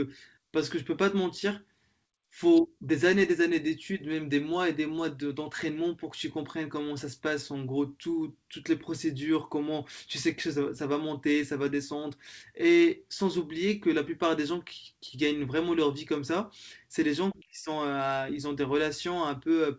que, parce que je peux pas te mentir, faut des années et des années d'études, même des mois et des mois de- d'entraînement pour que tu comprennes comment ça se passe, en gros, tout, toutes les procédures, comment tu sais que ça, ça va monter, ça va descendre. Et sans oublier que la plupart des gens qui, qui gagnent vraiment leur vie comme ça, c'est les gens qui sont, euh, ils ont des relations un peu euh,